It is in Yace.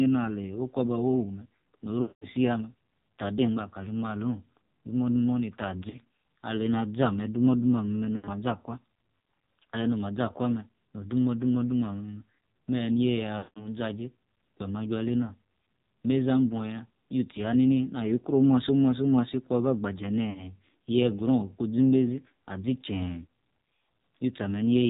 nena no-oku aba wowu mem no-orori-isi yame ka degba kali maloh do-modomo-nita azi alena aza mer domo-domo no-mah aza akwa aleno-ma-za-akwa mem no-domo-domo amem meme yieya no-zajie kpem aju alena mazi abu ya yufie ni-ni ayo-ukro omusi-omusi ku aba gbajie ne-gre-oh oku zimezi azi chee utie amem